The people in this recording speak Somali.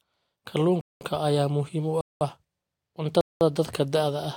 Kalluunka ayaa muhiim u ah cuntada dadka da'da ah.